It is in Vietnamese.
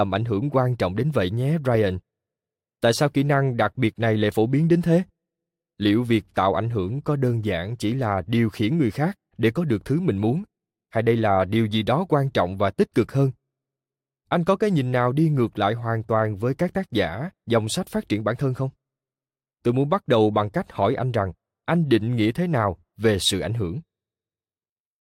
tầm ảnh hưởng quan trọng đến vậy nhé, Ryan? Tại sao kỹ năng đặc biệt này lại phổ biến đến thế? Liệu việc tạo ảnh hưởng có đơn giản chỉ là điều khiển người khác để có được thứ mình muốn, hay đây là điều gì đó quan trọng và tích cực hơn? Anh có cái nhìn nào đi ngược lại hoàn toàn với các tác giả dòng sách phát triển bản thân không? Tôi muốn bắt đầu bằng cách hỏi anh rằng anh định nghĩa thế nào về sự ảnh hưởng?